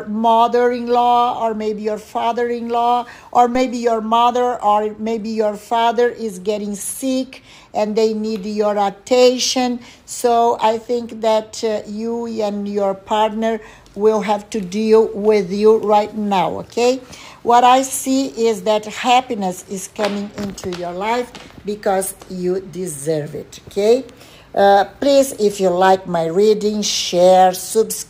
mother in law, or maybe your father in law, or maybe your mother, or maybe your father is getting sick and they need your attention. So I think that uh, you and your partner will have to deal with you right now, okay? What I see is that happiness is coming into your life because you deserve it, okay? Uh, please, if you like my reading, share,